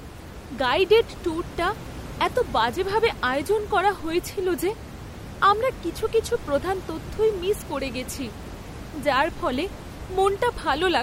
guided ট্যুরটা এতো বাজেভাবে আয়োজন করা হয়েছিল যে আমরা কিছু কিছু প্রধান তথ্যই মিস করে গেছি, যার ফলে মনটা ভালো